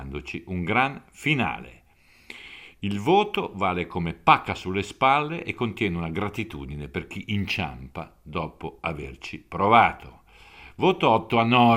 regalandoci un gran finale. Il voto vale come pacca sulle spalle e contiene una gratitudine per chi inciampa dopo averci provato. Voto 8 a